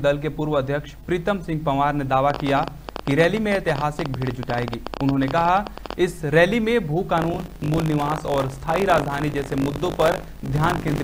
दल के पूर्व अध्यक्ष प्रीतम सिंह पंवार ने दावा किया कि रैली में ऐतिहासिक भीड़ जुटाएगी उन्होंने कहा इस रैली में भू कानून मूल निवास और स्थायी राजधानी जैसे मुद्दों पर ध्यान केंद्रित